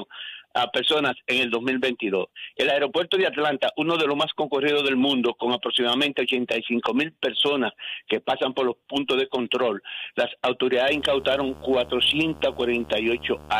a personas en el 2022. El aeropuerto de Atlanta, uno de los más concurridos del mundo, con aproximadamente 85 mil personas que pasan por los puntos de control, las autoridades incautaron 448